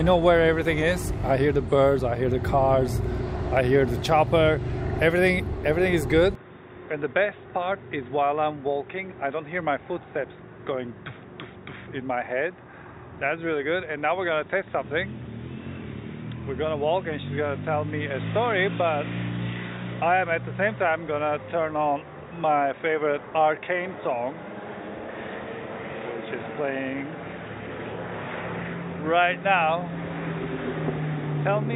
know where everything is. I hear the birds, I hear the cars, I hear the chopper. Everything, everything is good. And the best part is while I'm walking, I don't hear my footsteps going doof, doof, doof in my head. That's really good. And now we're gonna test something. We're gonna walk and she's gonna tell me a story, but I am at the same time gonna turn on my favorite arcane song, which is playing right now. Tell me